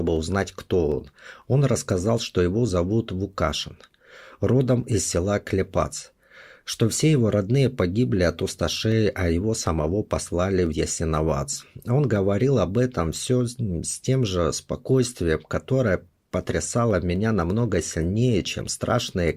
узнать, кто он. Он рассказал, что его зовут Вукашин, родом из села Клепац что все его родные погибли от усташей, а его самого послали в Ясиновац. Он говорил об этом все с тем же спокойствием, которое потрясало меня намного сильнее, чем страшные